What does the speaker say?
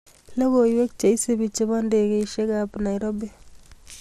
Logoywek cheisubi chebo ndekeishek kab Nairobi